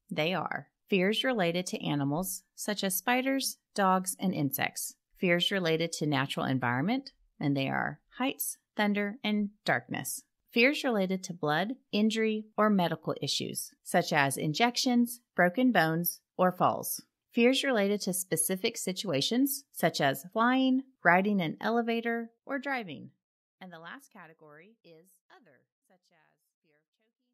They are fears related to animals, such as spiders, dogs, and insects, fears related to natural environment, and they are heights, thunder, and darkness, fears related to blood, injury, or medical issues, such as injections, broken bones, or falls. Fears related to specific situations, such as flying, riding an elevator, or driving. And the last category is other, such as fear of choking,